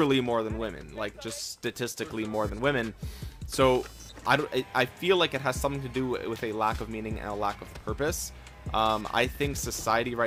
more than women, like just statistically more than women. So I don't. I feel like it has something to do with a lack of meaning and a lack of purpose. Um, I think society right